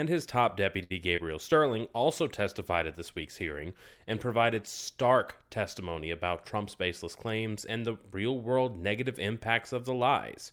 his top deputy Gabriel Sterling also testified at this week's hearing and provided stark testimony about Trump's baseless claims and the real world negative impacts of the lies.